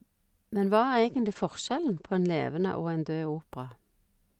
Men hva er egentlig forskjellen på en levende og en død opera?